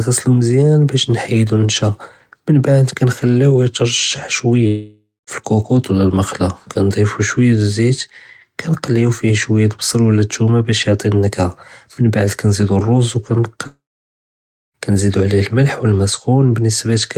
כְּנַעְסְלוּ מְזִיַאן בּאש נְחַיַד לוּ לֶנְּשָּׁא, מִמבַּעְד כְּנְחַלִּיוֹה יִתְרַנְשׁ שְׁוִיָּה אֶלְקוּקוּט וּלָא אֶלְמֶקְלָה, כְּנְדִיפּו שְׁוִיָּה דִי זַיִת כְּנְקַלּיו פִيه שְׁוִיָּה דִי אלבַּצְל וּלָא תּוּמָּה בַּאש יְעְטִי אֶלנַּכְּהָה, מִמבַּעְד כְּנְזִידּו אֶלרוּז וּנְקַלִּيه כְּנְזִידּו עֻלֵיהּוּם אֶלמֶלַּח וּלַמַּא סַחּוּן בְּנִסְבַּה